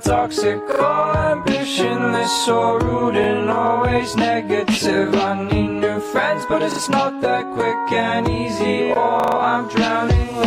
toxic, all ambitionless, so rude and always negative. I need new friends, but it's not that quick and easy, or I'm drowning